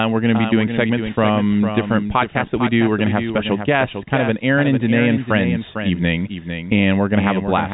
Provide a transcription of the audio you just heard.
uh, we're going to be doing segments from different podcasts that we do. We're going to have special guests, kind of an Aaron and Danae and Friends evening, and we're going to